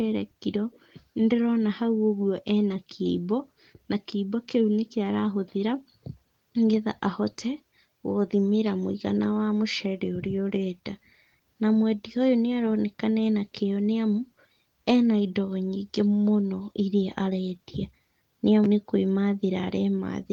kiro, nĩndĩrona hau ũguo ena kimbo, na kimbo kĩũ nĩkĩo arahũthĩra, nĩgetha ahote gũgũthimĩra mũigana wa mũcere ũrĩa ũrenda. Na mwendia ũyũ nĩaronekana ena kĩo nĩamu, ena indo nyingĩ mũno irĩa arendia. Nĩ amu nĩkwĩmathĩra aremathĩra